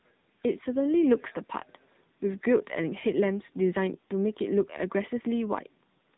IT certainly looks the part with grille and headlamps designed to make IT look aggressively wide